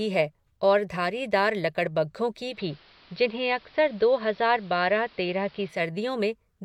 है और धारीदार लकड़बग्घों की भी, जिन्हें अक्सर दो हजार बारह तेरह की सर्दियों में